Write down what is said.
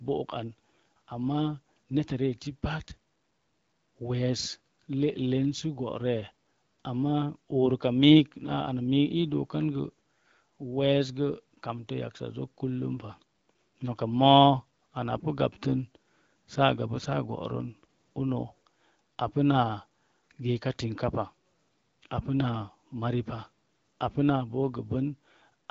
bo'ok an amma neta ri eti pat wees le'len sə go'roe amma oruka miik onaa ana mii ii dooka mukangə weesgə kamtə yaksa zok kullum pa noka moo ana apu gaptən saa gabə saa go'rən uno apu naa geeka tingkapa apuna mari pa apun